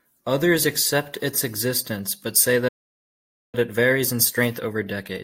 Others accept its existence but say that it varies in strength over decades.